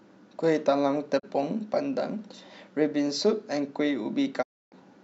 Kueh Talam Tepong Pandan Red Bean Soup and Kuih Ubi